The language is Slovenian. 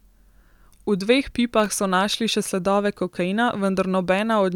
V dveh pipah so našli še sledove kokaina, vendar nobena od